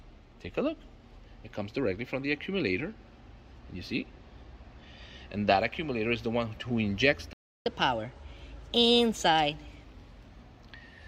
take a look. It comes directly from the accumulator. You see? And that accumulator is the one who injects the power inside